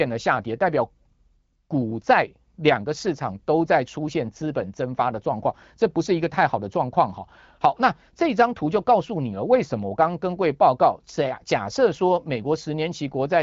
了下跌，代表。股债两个市场都在出现资本蒸发的状况，这不是一个太好的状况哈。好，那这张图就告诉你了为什么。我刚刚跟各位报告，假假设说美国十年期国债